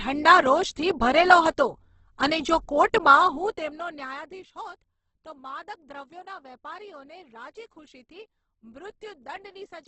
ઠંડા રોષથી ભરેલો હતો અને જો કોર્ટમાં હું તેમનો ન્યાયાધીશ હોત તો માદક દ્રવ્યોના વેપારીઓને રાજીખુશીથી મૃત્યુદંડની સજા